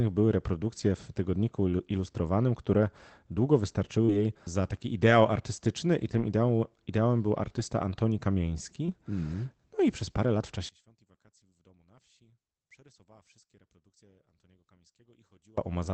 były reprodukcje w tygodniku ilustrowanym, które długo wystarczyły jej za taki ideał artystyczny i tym ideał, ideałem był artysta Antoni Kamieński. Mhm. No i przez parę lat w czasie świąt i wakacji w domu na wsi przerysowała wszystkie reprodukcje Antoniego Kamińskiego i chodziła umazana